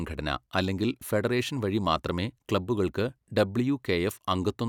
സംഘടന അല്ലെങ്കിൽ ഫെഡറേഷൻ വഴി മാത്രമേ ക്ലബ്ബുകൾക്ക് ഡബ്ല്യൂ.കെ.എഫ്. അംഗത്വം